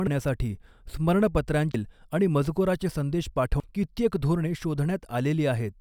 देण्यासाठी स्मरणपत्रांच्या ईमेल आणि मजकुराचे संदेश पाठवण्यासह कित्येक धोरणे शोधण्यात आलेली आहेत.